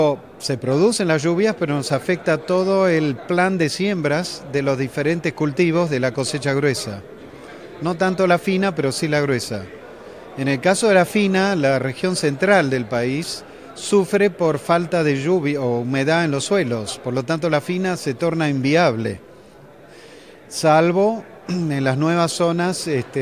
se producen las lluvias, pero nos afecta todo el plan de siembras de los diferentes cultivos de la cosecha gruesa no tanto la fina, pero sí la gruesa. En el caso de la fina, la región central del país sufre por falta de lluvia o humedad en los suelos, por lo tanto la fina se torna inviable, salvo en las nuevas zonas este,